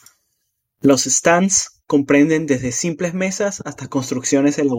Los stands comprenden desde simples mesas hasta construcciones